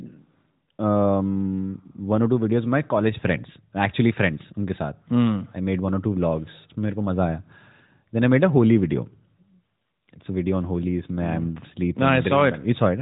one और two videos my college friends actually friends उनके साथ आई मेड वन और टू ब्लॉग्स मेरे को मज़ा आया then I made a Holi video it's video on Holi इसमें आई एम स्लीप